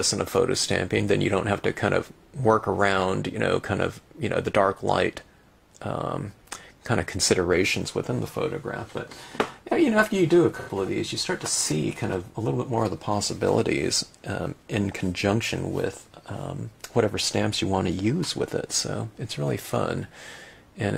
in a photo stamping, then you don't have to kind of work around, you know, kind of, you know, the dark light um, kind of considerations within the photograph. But, you know, after you do a couple of these, you start to see kind of a little bit more of the possibilities um, in conjunction with um, whatever stamps you want to use with it. So it's really fun. And